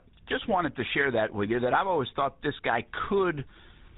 just wanted to share that with you that I've always thought this guy could